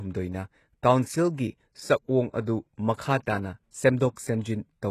ꯍꯨꯝꯗꯣꯏꯅ ꯀꯥꯎꯟꯁꯤꯜꯒꯤ ꯁꯛꯑꯣꯡ ꯑꯗꯨ ꯃꯈꯥ ꯇꯥꯅ ꯁꯦꯝꯗꯣꯛ ꯁꯦꯝꯖꯤꯟ